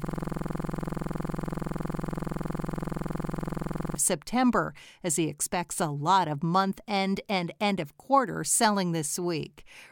of September, as he expects a lot of month end and end of quarter selling this week.